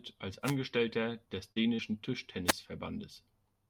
als Angestellter des dänischen Tischtennis-Verbandes.